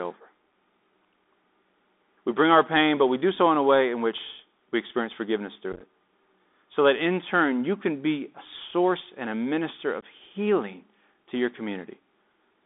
over. We bring our pain, but we do so in a way in which we experience forgiveness through it so that in turn you can be a source and a minister of healing to your community,